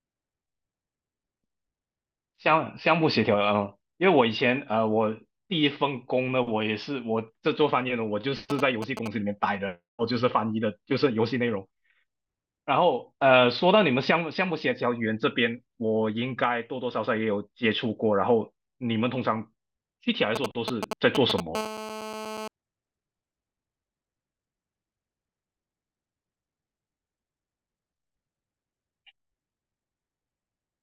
项项目协调的，嗯，因为我以前呃，我第一份工呢，我也是我这做翻译的，我就是在游戏公司里面待的，我就是翻译的，就是游戏内容。然后呃，说到你们项目项目协调员这边，我应该多多少少也有接触过。然后你们通常具体来说都是在做什么？